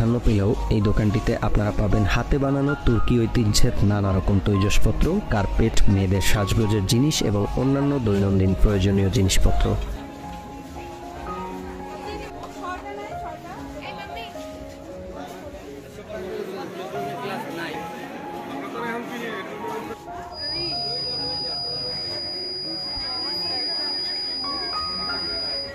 পেলেও এই দোকানটিতে আপনারা পাবেন হাতে বানানো তুর্কি ঐতিহ্যের নানা রকম তৈজসপত্র কার্পেট মেয়েদের সাজগোজের জিনিস এবং অন্যান্য দৈনন্দিন প্রয়োজনীয় জিনিসপত্র